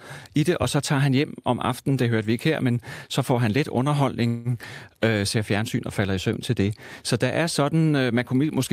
i det, og så tager han hjem om aftenen, det hørte vi ikke her, men så får han lidt underholdning, ser fjernsyn og falder i søvn til det. Så der er sådan, man kunne måske